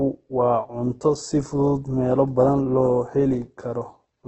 waa cunto si fudud meelo badan looga